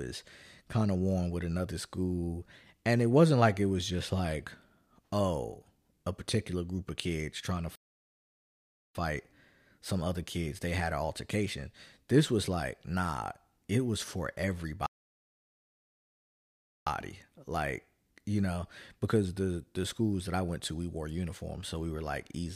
is kind of warm with another school. And it wasn't like it was just like, oh, a particular group of kids trying to fight some other kids. They had an altercation. This was like, nah, it was for everybody. Like, you know, because the the schools that I went to, we wore uniforms, so we were like